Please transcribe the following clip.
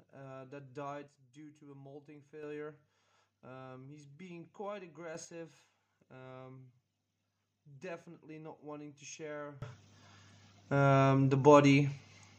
uh, that died due to a molting failure. Um, he's being quite aggressive, um, definitely not wanting to share um, the body